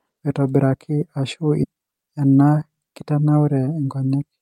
aitobiraki ashu ena kitanaure enkonyek.